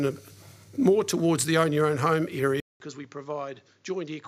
in more towards the own your own home area because we provide joint